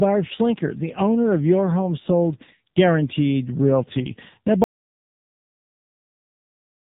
Barb Schlinker, the owner of Your Home Sold Guaranteed Realty. Now, Barb,